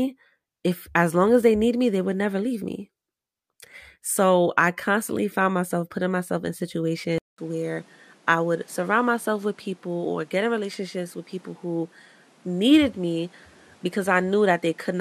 if as long as they need me they would never leave me so i constantly found myself putting myself in situations where i would surround myself with people or get in relationships with people who needed me because i knew that they could